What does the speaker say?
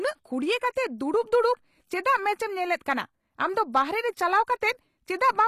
ᱠᱷᱩᱲᱭᱟᱹ ᱠᱟᱛᱮᱫ ᱫᱩᱲᱩᱵ ᱫᱩᱲᱩᱵ ᱪᱮᱫᱟᱜ ᱢᱮᱪᱮᱢ ᱧᱮᱞᱮᱫ ᱠᱟᱱᱟ ? ᱟᱢ ᱫᱚ ᱵᱟᱦᱨᱮ ᱨᱮ ᱪᱟᱞᱟᱣ ᱠᱟᱛᱮᱫ ᱪᱮᱫᱟᱜ ᱵᱟᱢ